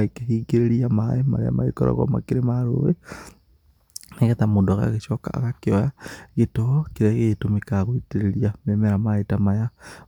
makĩhingĩrĩria maĩ marĩa magĩkoragwo makĩrĩ ma rũi nĩgetha mũndũ agagĩcoka agakĩoya gĩtoo kĩrĩa gĩgĩtũmĩkaga gwĩtĩrĩria mĩmera maĩ ta maya,